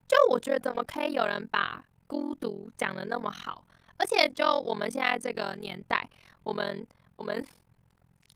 就我觉得，怎么可以有人把孤独讲的那么好？而且就我们现在这个年代，我们我们。